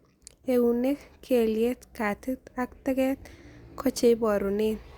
Eunek ,kelyek, katit, ak taget ko che iparunee